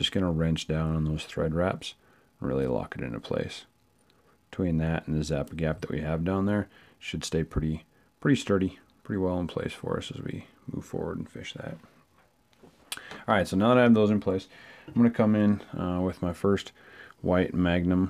just going to wrench down on those thread wraps and really lock it into place. Between that and the Zap-A-Gap that we have down there, should stay pretty pretty sturdy, pretty well in place for us as we move forward and fish that. All right, so now that I have those in place, I'm going to come in uh, with my first white magnum